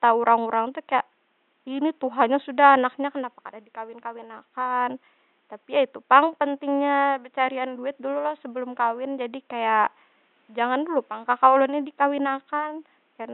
urang- urang tu kaya, ini tuhanya sudah anaknya kenapa kada dikawin- kawinakan? Tapi ya itu pang pentingnya becarian duit dulu lo sebelum kawin. Jadi kaya, jangan dulu pang kaka ulun ni dikawinakan. Kena